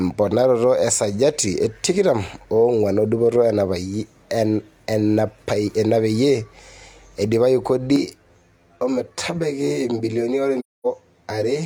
emponaroto e sajati e tikitam onguan e dupoto enapeyie edipayu kodi ometabaiki ibilioni are